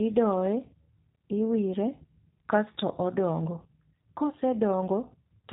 idoye, iwire kasto odongo. kosedongo to